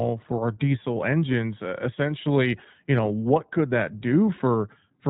for our diesel engines, uh, essentially, you know, what could that do for